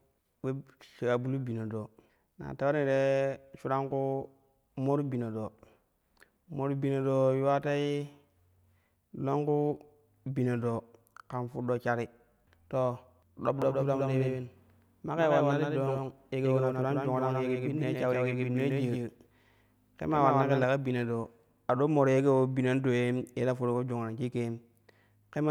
ule shabu ule bino do, na tewani te mar bino do mar bino do yuwa ta longku bino do kan fuddo shari to dop dop shuran tei ulen mako ulanna ti dong ye ke yum shuran jongrang ye ke binnai shau ye ke binnau jaa ke maa ulanna ki leka bino do, a do mar ye ke po binna do yem ye ta forko jongrang shikka yen ke